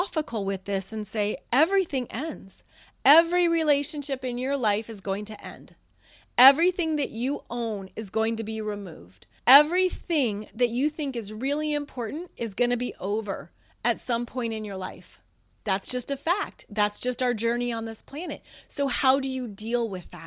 with this and say everything ends. Every relationship in your life is going to end. Everything that you own is going to be removed. Everything that you think is really important is going to be over at some point in your life. That's just a fact. That's just our journey on this planet. So, how do you deal with that?